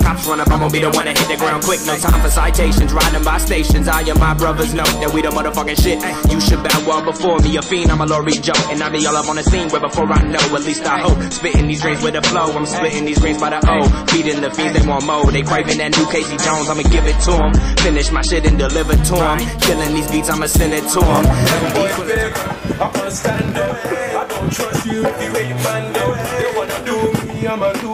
cops run up, I'm gonna be the one to hit the ground quick. No time for citations, riding by stations. I and my brothers know that we the motherfucking shit. You should bow well before me, a fiend, I'm a Lori Joe. And I be all up on the scene where before I know, at least I hope. Spitting these dreams with a flow, I'm splitting these dreams by the O. Feeding the fiends, they want more. They craving that new Casey Jones, I'ma give it to him. Finish my shit and deliver to him. Killing these beats, I'ma send it to him. I'm gonna stand up. I don't trust you if you ain't man up. They wanna do me, I'ma do